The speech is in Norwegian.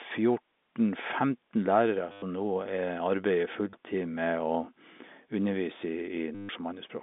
fjorten femten lærere som nå e arbeider fulltid med å undervise i i norsk som andrespråk.